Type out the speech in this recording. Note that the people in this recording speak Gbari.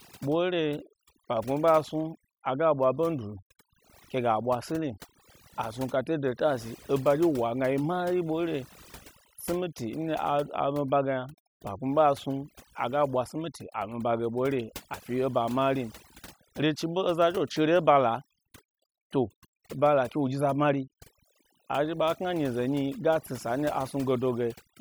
ɓore, ‘pa kpmi a snu aga ɓwa ɓendulu keg a ɓwa silin asnu kate de taisi bodye wa gnayi mari ɓore, simiti nyɗe a a mi ba ge yna ‘pa kpmi ɓe snu aga ɓwa simit la miba ge ɓore afi eba marin re chi ɓe eza zhi wo cire e bala to, bala ke wo ɗyiza bmari azhi ɓa kna nyize nyi ga tsi sa-nɗye a snu gedo ge